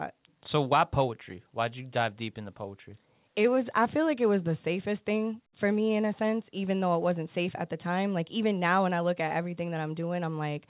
So why poetry? Why'd you dive deep into poetry? It was I feel like it was the safest thing for me in a sense, even though it wasn't safe at the time. Like even now when I look at everything that I'm doing, I'm like,